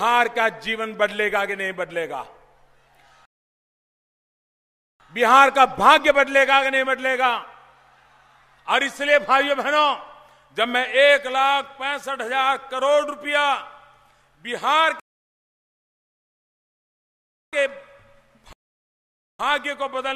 बिहार का जीवन बदलेगा कि नहीं बदलेगा बिहार का भाग्य बदलेगा कि नहीं बदलेगा और इसलिए भाइयों बहनों जब मैं एक लाख पैंसठ हजार करोड़ रुपया बिहार के भाग्य को बदलने